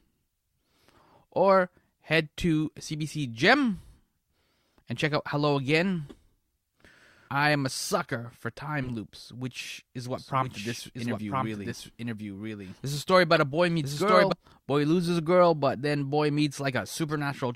Or head to CBC Gem and check out Hello Again. I am a sucker for time loops, which is what prompted this interview, really. This is a story about a boy meets girl. Boy loses a girl, but then boy meets like a supernatural